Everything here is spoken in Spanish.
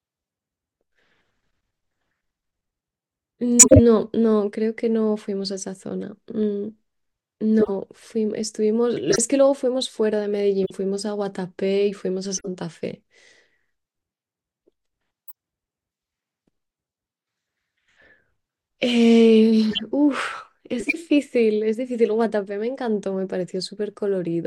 No, no, creo que no fuimos a esa zona. Mm, no, fuimos, estuvimos, es que luego fuimos fuera de Medellín, fuimos a Guatapé y fuimos a Santa Fe. Eh, uf, es difícil, es difícil. Guatapé me encantó, me pareció súper colorido